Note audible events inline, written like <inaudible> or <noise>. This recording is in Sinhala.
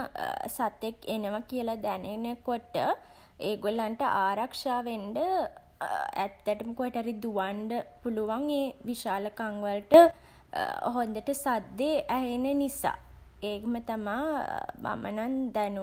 <hesitation> සතෙක් එනවා කියලා දැනෙන කොට ඒගොල්ලන්ට ආරක්ෂා වෙන්ඩ <hesitation> ඇත්තටම කොහෙට හරි දුවන්ඩ පුළුවන් ඒ විශාල කන් වලට <hesitation> හොඳට සද්දේ ඇහෙන නිසා. එහෙම තමා <hesitation> මම නම් දැනුවත්